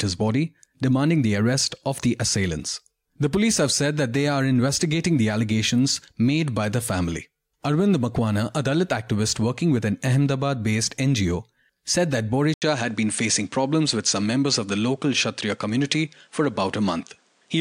his body, demanding the arrest of the assailants. The police have said that they are investigating the allegations made by the family. Arvind Makwana, a Dalit activist working with an Ahmedabad based NGO, said that Boricha had been facing problems with some members of the local Kshatriya community for about a month. He